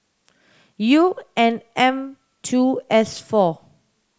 U N M two S four